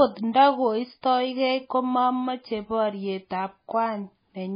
ndakikoistokei komameche boryet ak kwan nenyi.